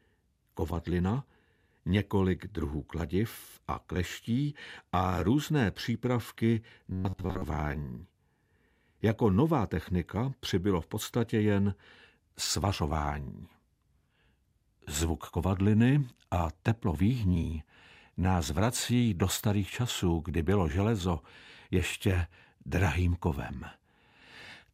kovadlina, několik druhů kladiv a kleští a různé přípravky na tvarování. Jako nová technika přibylo v podstatě jen svařování. Zvuk kovadliny a teplo výhní nás vrací do starých časů, kdy bylo železo ještě drahým kovem –